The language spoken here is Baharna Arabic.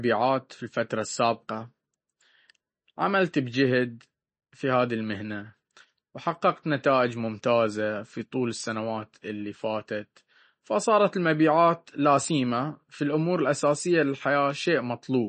مبيعات في الفترة السابقة عملت بجهد في هذي المهنة وحققت نتائج ممتازة في طول السنوات اللي فاتت فصارت المبيعات لا سيما في الأمور الأساسية للحياة شيئ مطلوب